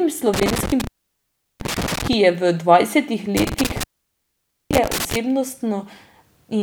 slovenskim ki je v dvajsetih osebnostno